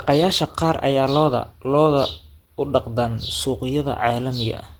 Dhaqaaqayaasha qaar ayaa lo'da lo'da u dhaqdaan suuqyada caalamiga ah.